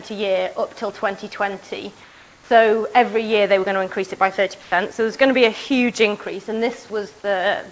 a year up till 2020. So every year they were going to increase it by 30%. So there's going to be a huge increase, and this was the,